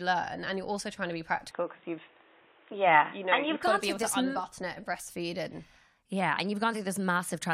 relearn, and you're also trying to be practical because you've yeah, you know, and you've, you've got, got to be able to unbutton m- it and breastfeed and. Yeah, and you've gone through this massive